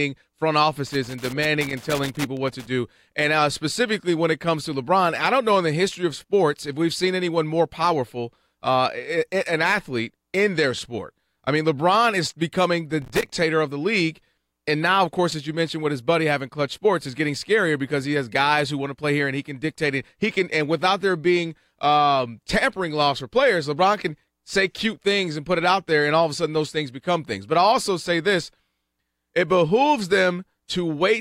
front offices and demanding and telling people what to do. And uh, specifically when it comes to LeBron, I don't know in the history of sports if we've seen anyone more powerful uh, an athlete in their sport. I mean, LeBron is becoming the dictator of the league. And now, of course, as you mentioned, with his buddy having Klutch Sports is getting scarier because he has guys who want to play here and he can dictate it. He can, and without there being um, tampering laws for players, LeBron can say cute things and put it out there, and all of a sudden those things become things. But I also say this it behooves them to wait